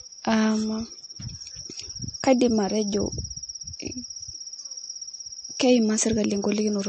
Kaidim atejo keimaa sirkali egolikinoto